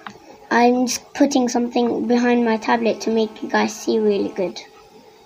I'm just putting something behind my tablet to make you guys see really good.